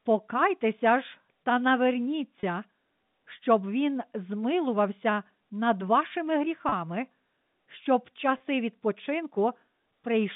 Покайтеся ж та наверніться, щоб він змилувався над вашими гріхами, щоб часи відпочинку